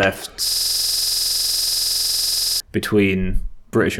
left between British